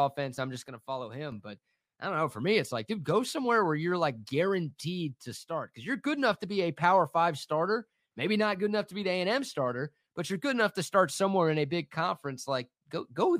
offense. I'm just going to follow him. But I don't know. For me, it's like, dude, go somewhere where you're like guaranteed to start because you're good enough to be a Power Five starter. Maybe not good enough to be the A and M starter, but you're good enough to start somewhere in a big conference. Like Go go